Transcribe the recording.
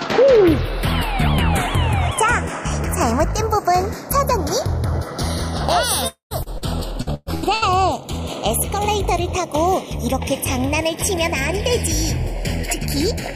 자, 잘못된 부분 찾아 에스컬레이터를 타고 이렇게 장난을 치면 안 되지. 특히